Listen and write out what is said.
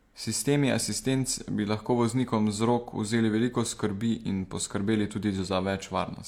Sistemi asistenc bi lahko voznikom z rok vzeli veliko skrbi in poskrbeli tudi za več varnosti.